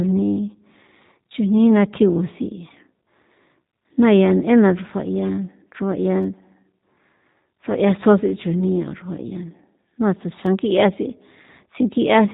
chujni chujni na tjigu si jnaya n'ena xruaya rua'ia xrua'ia su sichujnia xrua'ian na so sangi'a si tsingi'a si